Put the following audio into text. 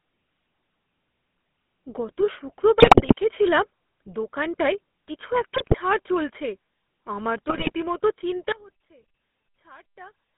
গত শুক্রবার দেখেছিলাম দোকানটায় কিছু একটা ছাড় চলছে। আমার তো রীতিমত চিন্তা হচ্ছে ছাড়টা